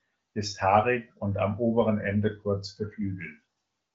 ist haarig und am oberen Ende kurz geflügelt.